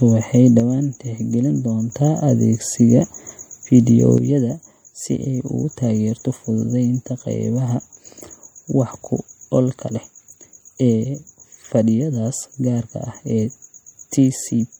waxay dhawaan tixgelin doontaa adeegsiga fiidiyowyada si ay u taageerto fududaynta qaybaha 'wax ku oolka leh' ee fadhiyadaas gaarka ah ee TCPD.